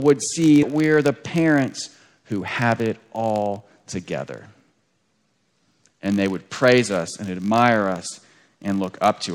would see that we're the parents who have it all together. And they would praise us and admire us and look up to